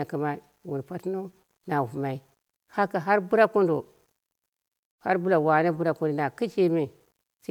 kɨma mɨn patimai na wupɨmai, haka har bɨrakondo, hal bɨla wane bɨra kondo na kishimi,